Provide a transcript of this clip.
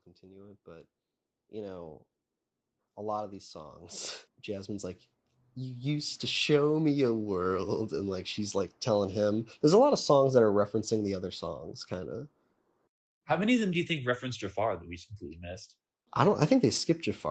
continue it. But, you know, a lot of these songs, Jasmine's like, you used to show me a world. And like, she's like telling him, there's a lot of songs that are referencing the other songs, kind of. How many of them do you think reference Jafar that we have completely missed? I don't, I think they skipped Jafar.